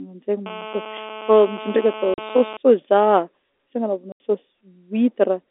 magnanje magnano sôsy fô misy ndreka atô sôsy soja, misy agnanôvana sôsy huître